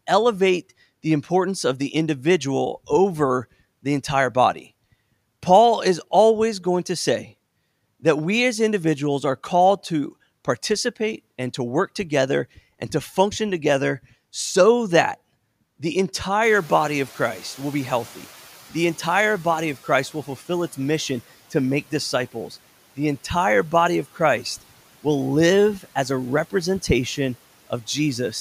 elevate the importance of the individual over the entire body. Paul is always going to say that we as individuals are called to participate and to work together and to function together so that the entire body of Christ will be healthy. The entire body of Christ will fulfill its mission to make disciples. The entire body of Christ will live as a representation of Jesus